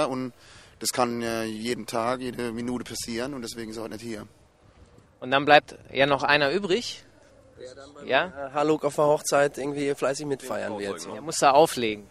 und das kann äh, jeden Tag, jede Minute passieren und deswegen ist er heute nicht hier. Und dann bleibt ja noch einer übrig. Ja? Haluk äh, auf der Hochzeit irgendwie fleißig mitfeiern wird. Er muss da auflegen.